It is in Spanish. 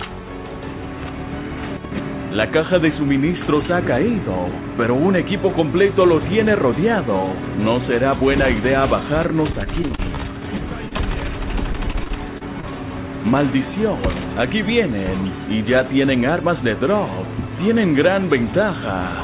La caja de suministros ha caído, pero un equipo completo lo tiene rodeado. No será buena idea bajarnos aquí. Maldición, aquí vienen y ya tienen armas de drop. Tienen gran ventaja.